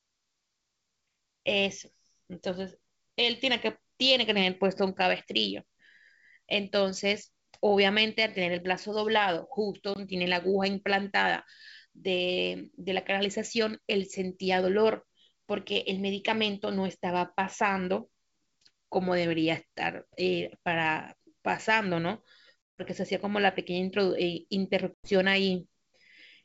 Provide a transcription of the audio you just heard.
Eso. Entonces, él tiene que, tiene que tener puesto un cabestrillo. Entonces, obviamente, al tener el brazo doblado, justo donde tiene la aguja implantada de, de la canalización, él sentía dolor porque el medicamento no estaba pasando como debería estar eh, para pasando, ¿no? Porque se hacía como la pequeña introdu- eh, interrupción ahí.